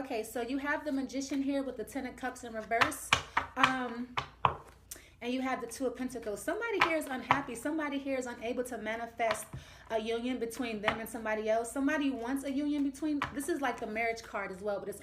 Okay, so you have the magician here with the Ten of Cups in reverse. Um, and you have the Two of Pentacles. Somebody here is unhappy. Somebody here is unable to manifest a union between them and somebody else. Somebody wants a union between, this is like the marriage card as well, but it's